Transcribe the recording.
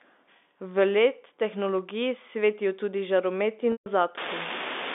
V led tehnologiji svetijo tudi žarometi zadku.